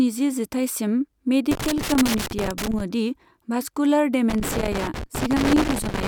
स्निजि जिथाइसिम, मेडिकेल कम्युनिटिआ बुङो दि भास्कुलार डेमेन्सियाया सिगांनि रुजुनायाव